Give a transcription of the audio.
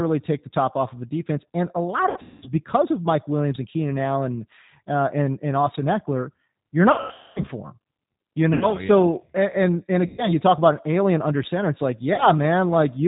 take the top off of a defense, and a lot of times because of Mike Williams and Keenan Allen uh, and and Austin Ekeler, you're not accounting for him you know no, yeah. so and and you talk about an alien under center it's like yeah man like you